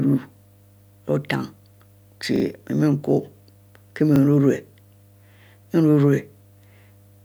ru l-urtan chie mie mie kowu kie mie yurrie, nyurri,